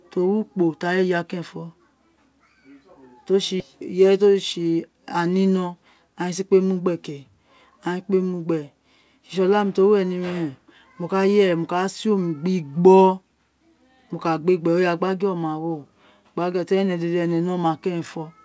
ti o wi ukpo ti ara éè ya kẹrẹnfo ti o si irẹyé ti o si aninọ aghan re kpé mu gbe oláàmi ti o wi uwẹ ni ira ẹrẹn mo ka yere mo ká à sé omi gbigbo mo ka gbé gbe o ya gba gue ọma wé o téri ẹnẹ dede ẹnẹ ne̟ ọma kẹrẹnfọ